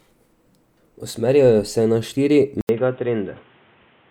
Usmerjajo se na štiri megatrende.